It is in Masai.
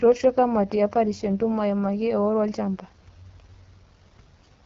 Etoosho kamati e parish entumo aimaki eoro olchamba